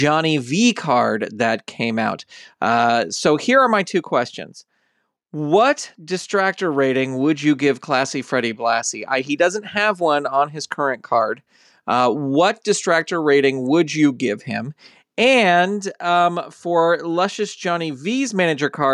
Johnny V card that came out. Uh, so here are my two questions. What distractor rating would you give Classy Freddy Blassie? I, he doesn't have one on his current card. Uh, what distractor rating would you give him? And um, for Luscious Johnny V's manager card,